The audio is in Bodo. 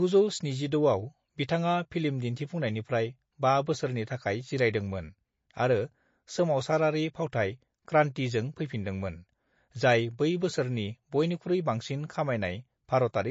"1976 आव, बिथाङा फिल्म दिन्थिफुंनायनिफ्राय बा बोसोरनि थाखाय जिरायदोंमोन आरो सोमावसारारि फावथाय 'क्रांति' जों फैफिनदोंमोन, जाय बै बोसोरनि बयनिख्रुइ बांसिन खामायनाय भारतारि